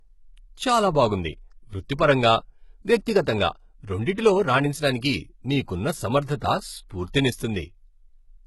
చాలా బాగుంది. వృత్తిపరంగా, వ్యక్తిగతంగా రెండిటిలో రాణించటానికి మీకున్న సమర్ధత స్ఫూర్తినిస్తుంది.